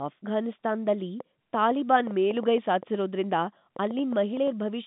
ಅಫ್ಘಾನಿಸ್ತಾನ್ದಲ್ಲಿ ತಾಲಿಬಾನ್ ಮೇಲುಗೈ ಸಾಧ್ಸಿರೋದ್ರಿಂದ‌ ಅಲ್ಲಿನ್ ಮಹಿಳೇರ್‌ ಭವಿಷ್ಯ